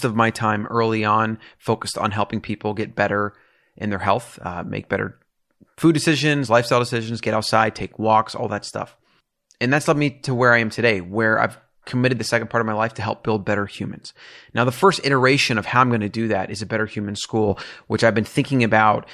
of my time early on focused on helping people get better in their health, uh, make better food decisions, lifestyle decisions, get outside, take walks, all that stuff. And that's led me to where I am today, where I've committed the second part of my life to help build better humans. Now, the first iteration of how I'm going to do that is a better human school, which I've been thinking about